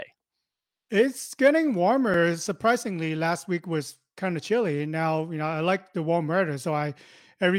It's getting warmer. Surprisingly, last week was kind of chilly. Now you know I like the warm weather, so I